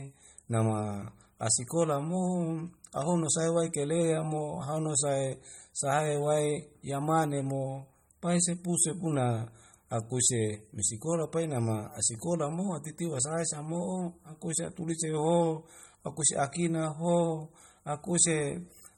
nama kasikola mo ahono sae waekelea mo haono sae e sahae wae yamane mo pai sepu sepuna akuse misikola pai nama asikola mo atitiwa sai samo'o akuse tules seho akuse akina ho akuse